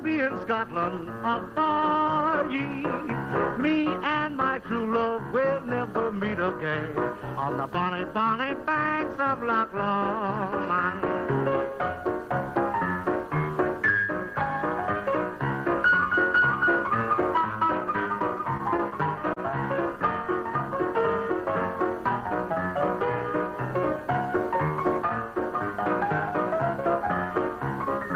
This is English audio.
be in Scotland afore ye. Me and my true love will never meet again on the bonny, bonny banks of Loch Lomond.